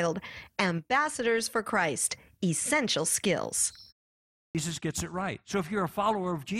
Ambassadors for Christ essential skills. Jesus gets it right. So if you're a follower of